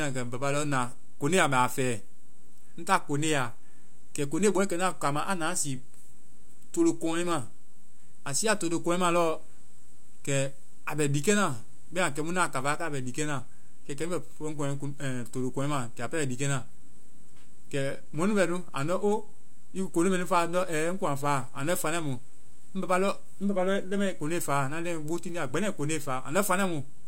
na. Kɛ ŋ papa lɔ, na koŋde a mɛ a fɛ. Ŋ táa koŋde a. Koŋde bɔɛkɛnu a kaama, a na a sii toolo kɔŋɛ ma. A siiya toolo kɔŋɛ ma lɔɔ kɛ a bɛ liikɛ na bɛma kɛmu náa kaffaa kai, a bɛ liikɛna. Kɛ, kɛ bɛ plum kɔnŋɛ kɛ a pɛ bɛ liikɛna. Kɛ mɔnu bɛ nu. Andɔ o, i kuŋ koŋde mɛ nu faa? Ndɔ ɛɛ. Ŋ kuŋ a faa. Andɔ faniamu. Ŋ papa lɔ-ŋ papa lɔ leŋmɛ i koŋde fáa. Na leŋ bo tiindia gbɛlɛn. Ai koŋde fáa. Andɔ faniamu.